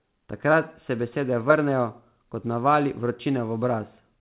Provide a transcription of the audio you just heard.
Takrat se besede vrnejo kot navali vročine v obraz.